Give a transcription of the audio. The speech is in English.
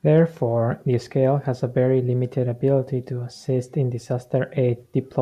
Therefore, the scale has a very limited ability to assist in disaster-aid